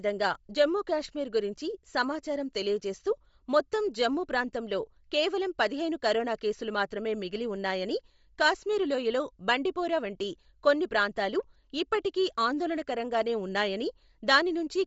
విధంగా జమ్మూ కాశ్మీర్ గురించి సమాచారం తెలియజేస్తూ, మొత్తం జమ్మూ ప్రాంతంలో కేవలం పదిహేను కరోనా కేసులు మాత్రమే మిగిలి ఉన్నాయని, కాశ్మీర్ లోయలో బండిపోరా వంటి కొన్ని ప్రాంతాలు ఇప్పటికీ ఆందోళనకరంగానే ఉన్నాయని, దాని నుంచి